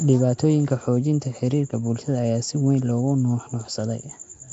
Dhibaatooyinka xoojinta xiriirka bulshada ayaa si weyn loogu nuuxnuuxsaday.